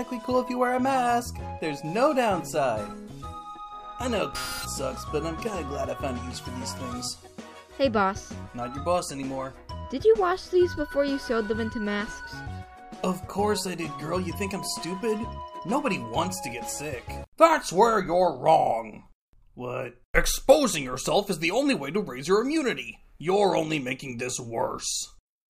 cool if you wear a mask! There's no downside! I know it sucks, but I'm kinda glad I found a use for these things. Hey, boss. Not your boss anymore. Did you wash these before you sewed them into masks? Of course I did, girl. You think I'm stupid? Nobody wants to get sick. That's where you're wrong. What? Exposing yourself is the only way to raise your immunity. You're only making this worse.